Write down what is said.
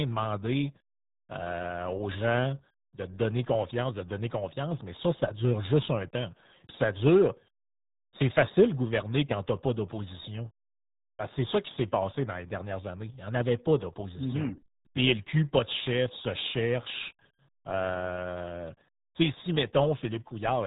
demander euh, aux gens de te donner confiance, de te donner confiance, mais ça, ça dure juste un temps. Puis ça dure. C'est facile gouverner quand tu n'as pas d'opposition. Parce que c'est ça qui s'est passé dans les dernières années. Il n'y en avait pas d'opposition. Puis mhm. PLQ, pas de chef, se cherche. Euh, si, mettons, Philippe Couillard